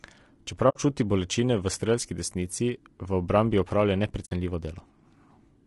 Čeprav čuti bolečine v strelski desnici, v obrambi opravlja neprecenljivo delo.